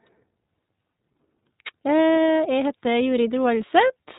Jeg heter Jorid Roaldset.